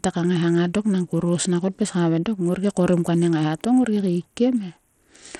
te ka ngaiha ngang dok nang ko ros nak koul pis khavaing dok. ngor gi korim koani ngaiha to. Ngor gi keikiem he.